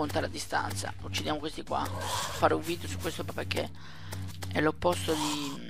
conta la distanza uccidiamo questi qua fare un video su questo perché è l'opposto di